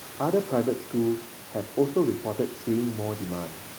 other private schools have also reported seeing more demand